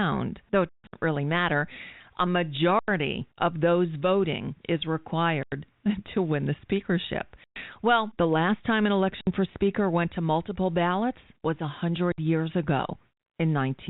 round. Though it doesn't really matter, a majority of those voting is required to win the speakership. Well, the last time an election for speaker went to multiple ballots was 100 years ago in